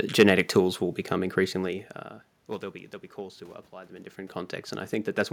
genetic tools will become increasingly uh, well, there'll be there'll be calls to apply them in different contexts, and I think that that's